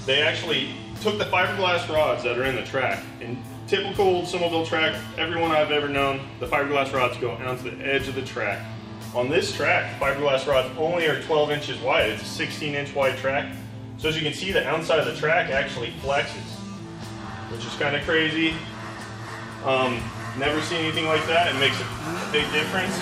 They actually took the fiberglass rods that are in the track. In typical snowmobile track, everyone I've ever known, the fiberglass rods go out to the edge of the track. On this track, fiberglass rods only are 12 inches wide. It's a 16 inch wide track. So as you can see, the outside of the track actually flexes which is kind of crazy. Um, never seen anything like that. It makes a big difference.